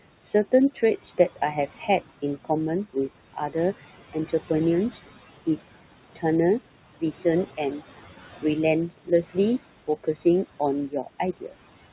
certain traits that I have had in common with other entrepreneurs is tunnel vision and relentlessly focusing on your idea